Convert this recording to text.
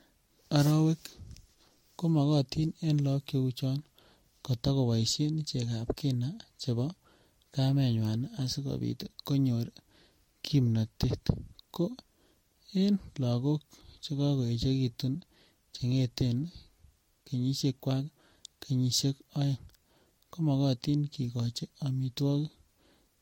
orowek ko mogotin en look cheuu chon kotago boishen chegab kina chebo kamenywan asikopit konyor kimnotet ko en logok che kogoechegitun che ngeten kenyisiekwak kenyusiek oeng ko mogotin kigochi omitwokik